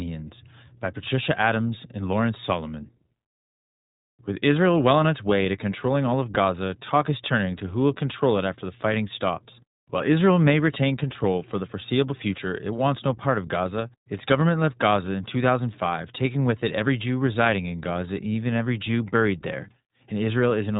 by Patricia Adams and Lawrence Solomon. With Israel well on its way to controlling all of Gaza, talk is turning to who will control it after the fighting stops. While Israel may retain control for the foreseeable future, it wants no part of Gaza. Its government left Gaza in 2005, taking with it every Jew residing in Gaza, even every Jew buried there. And Israel isn't